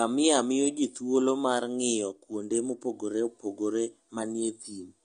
Ngamia miyo ji thuolo mar ng'iyo kuonde mopogore opogore manie thim.